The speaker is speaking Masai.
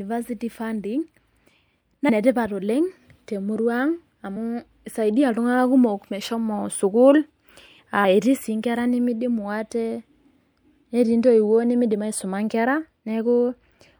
university funding, naa enetipat oleng' te emurua aang' amu keiaaidia iltung'anak kumok meshomo sukuul, aa etii sii inkera nemeidimu aate, netii intoiwuo nemeidim aisuma inkera, nekaku